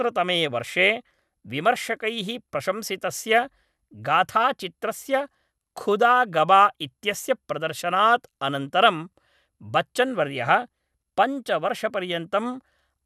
वर्षे विमर्शकैः प्रशंसितस्य गाथाचित्रस्य खुदा गवा इत्यस्य प्रदर्शनात् अनन्तरं बच्चन्वर्यः पञ्चवर्षपर्यन्तम्